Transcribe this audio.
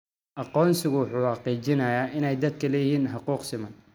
Aqoonsigu wuxuu xaqiijinayaa in dadku ay leeyihiin xuquuq siman.